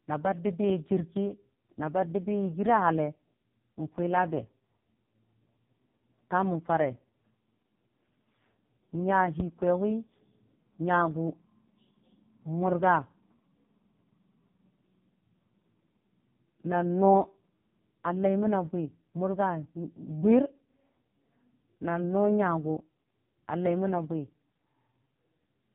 na dəmbiye ajir ki na ba dəm yə gira hale, nkwilabe ka mən fare n'nya hi kwaiwi nyagʊ murga nan no a laimənna bwi murga bwir nan no nyagʊ a laimənna bwi